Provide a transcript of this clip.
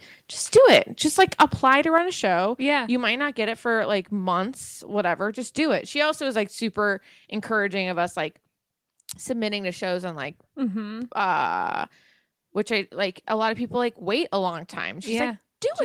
just do it. Just like apply to run a show. Yeah. You might not get it for like months, whatever. Just do it. She also was like super encouraging of us like submitting to shows on like mm-hmm. uh which I like a lot of people like wait a long time. She's yeah. like, do just